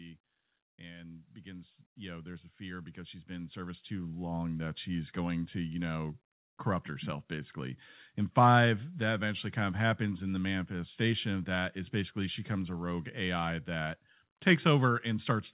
and begins, you know, there's a fear because she's been in service too long that she's going to, you know, corrupt herself basically in five that eventually kind of happens in the manifestation of that is basically she becomes a rogue ai that takes over and starts